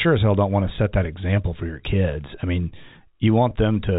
sure as hell don't want to set that example for your kids. I mean, you want them to